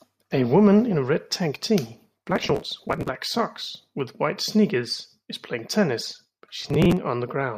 A woman in a red tank tee black shorts white and black socks with white sneakers is playing tennis but she is kneeing on the ground